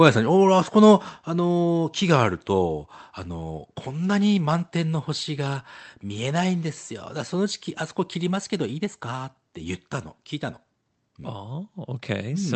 大家さんに、おあそこの、あの、木があると、あの、こんなに満天の星が見えないんですよ。だそのうち、あそこ切りますけどいいですかって言ったの、聞いたの。Oh, okay. So